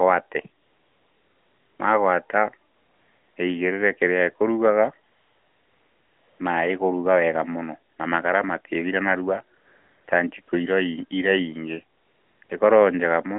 magwate, magwata aigĩrĩre kĩrĩa akũrugaga na ĩkũruga wega mũno na makara matirĩthira narua ta njiko iria ingĩ. ĩkoragwo ĩ njiko njega